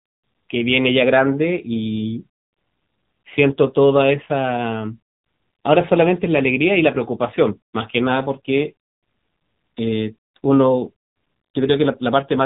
que viene ya grande y siento toda esa... Ahora solamente es la alegría y la preocupación, más que nada porque eh, uno, yo creo que la, la parte más